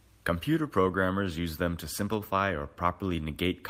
Computer programmers use them to simplify or properly negate